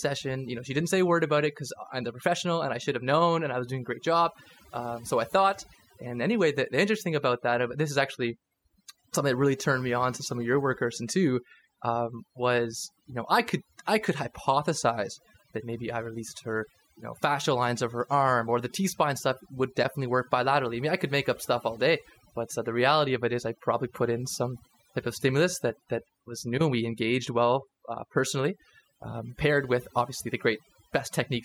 session. You know, she didn't say a word about it because I'm the professional and I should have known, and I was doing a great job. Um, so I thought. And anyway, the, the interesting about that, this is actually something that really turned me on to some of your work, Erson, too, um, was you know I could I could hypothesize that maybe I released her you know fascial lines of her arm or the T spine stuff would definitely work bilaterally. I mean, I could make up stuff all day, but uh, the reality of it is I probably put in some type of stimulus that that was new and we engaged well uh, personally, um, paired with obviously the great best techniques